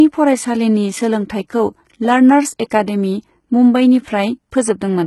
फरायसालिनि सोलोंथायखौ learners academy, मुम्बाईनिफ्राय फोजोबदोंमोन।